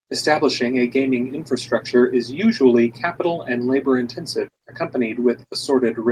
Establishing a gaming infrastructure is usually capital and labor-intensive accompanied with assorted